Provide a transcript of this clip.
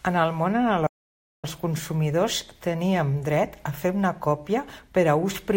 En el món analògic, els consumidors teníem dret a fer una còpia per a ús